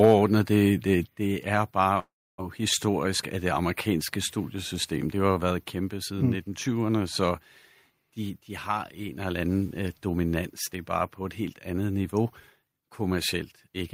overordnet, det, det, det er bare, jo historisk, at det amerikanske studiesystem, det har jo været kæmpe siden mm. 1920'erne, så de, de har en eller anden øh, dominans, det er bare på et helt andet niveau, kommercielt ikke